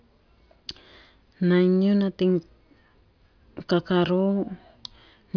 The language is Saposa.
Nainy nyo nating kaka rou,